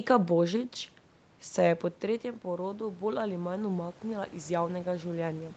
Pika Božič se je po tretjem porodu bolj ali manj umaknila iz javnega življenja.